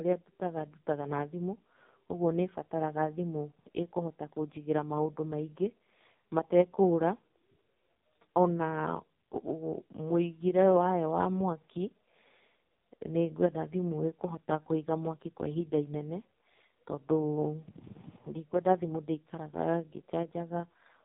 ũrĩa ndutaga, ndutaga na thimũ. Ũguo nĩ bataraga thimũ ĩkũhota kũnjigĩra maũndũ maingĩ metekũra, ona mũigĩre wayo wa mwaki, nĩ ngwenda thimũ ĩkũhota kũiga mwaki kwa ihinda inene, tondũ, ndikwenda thimũ ndĩikaraga ngĩcanjaga,